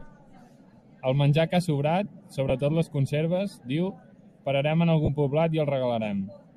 El menjar que ha sobrat, sobretot les conserves, diu, pararem en algun poblat i el regalarem.